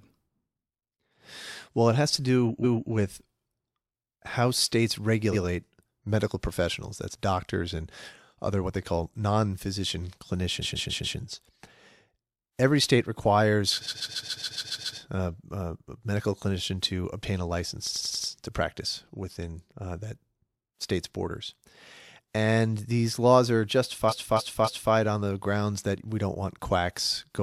Well, it has to do with how states regulate medical professionals. That's doctors and other what they call non physician clinicians. Every state requires uh, uh, a medical clinician to obtain a license to practice within uh, that state's borders. And these laws are justified on the grounds that we don't want quacks